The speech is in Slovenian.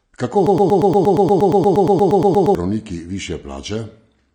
Kako zdravniki višje plače?